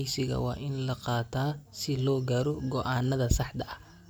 waa in la qaataa si loo gaaro go'aannada saxda ah.